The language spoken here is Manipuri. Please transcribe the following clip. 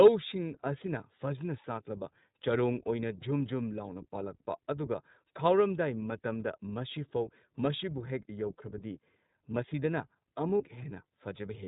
ꯂꯧꯁꯤꯡ ꯑꯁꯤꯅ ꯐꯖꯅ ꯁꯥꯠꯂꯕ ꯆꯔꯣꯡ ꯑꯣꯏꯅ ꯖꯨꯝ ꯖꯨꯝ ꯂꯥꯎꯅ ꯄꯥꯜꯂꯛꯄ ꯑꯗꯨꯒ ꯈꯥꯎꯔꯝꯗꯥꯏ ꯃꯇꯝꯗ ꯃꯁꯤꯐꯧ ꯃꯁꯤꯕꯨ ꯍꯦꯛ ꯌꯧꯈ꯭ꯔꯕꯗꯤ ꯃꯁꯤꯗꯅ ꯑꯃꯨꯛ ꯍꯦꯟꯅ ꯐꯖꯕ